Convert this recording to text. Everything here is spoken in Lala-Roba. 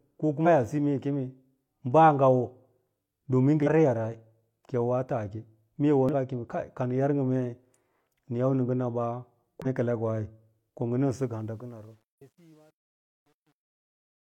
ko kuma wayasiyo ee keme baa ngawo, mee keme ngɚ yarsɚ yara ki yi woa take mee yi wonɚ ngaa kim kai ka nɚn yau nɚ ngɚ na bàà ngêkelek wai kongɚ nɚn sɚk handa kɚnarson, eɗsiyi wa yi kir kirra fa,